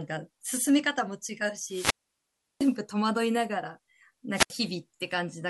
んか進め方も違う部戸惑いながら、な日々って感じだ